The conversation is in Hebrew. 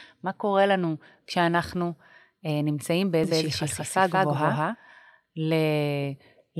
מה קורה לנו כשאנחנו אה, נמצאים באיזושהי חשיפה גבוהה ל,